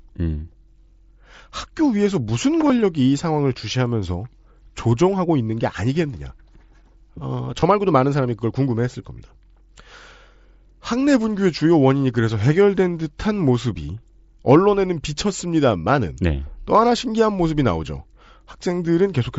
음. 학교 위에서 무슨 권력이 이 상황을 주시하면서 조정하고 있는 게 아니겠느냐. 어, 저 말고도 많은 사람이 그걸 궁금해했을 겁니다. 학내 분규의 주요 원인이 그래서 해결된 듯한 모습이 언론에는 비쳤습니다만은 네. 또 하나 신기한 모습이 나오죠. 학생들은 계속해서